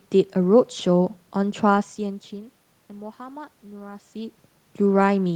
did a roadshow on Chua Sian Chin and Mohammad Nurrasyid Juraimi